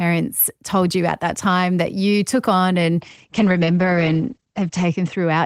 parents told you at that time that you took on and can remember and have taken throughout